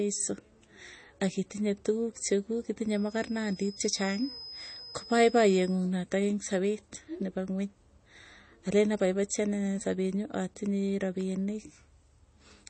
cheiso. Akitinye tuguk chekuk itinye makornondit chechangii kopaipaye nguung noto eng sapet nepa ngueny, alen apaipachi anee sapee nyuu atinye rapinik,